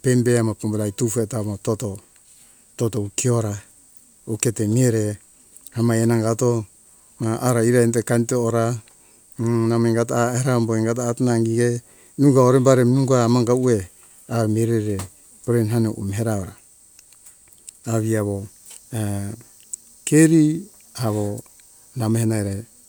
pembe amo kumbodai tufei ta tamo toto toto ukeora ukete mihere amaie nangato na ara ire anita kanto ora m na mei gatara ambo ingata awa ingihe nungo orimbari nungo hamanga uwe a mirere pore ana uwera aviawo keri awo namehena ere